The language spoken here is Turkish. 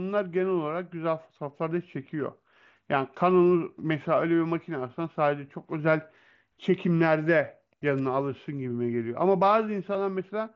genel olarak güzel fotoğraflar da çekiyor. Yani Canon'u mesela öyle bir makine alsan sadece çok özel çekimlerde yanına alırsın gibime geliyor. Ama bazı insanlar mesela